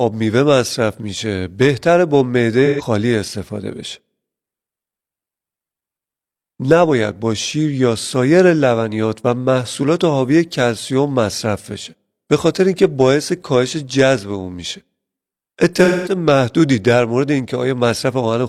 آب میوه مصرف میشه بهتر با معده خالی استفاده بشه. نباید با شیر یا سایر لبنیات و محصولات حاوی کلسیوم مصرف بشه به خاطر اینکه باعث کاهش جذب اون میشه. اطلاعات محدودی در مورد اینکه آیا مصرف آهن